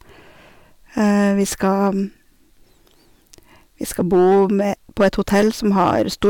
vi skal Vi skal bo med på et hotell som har stort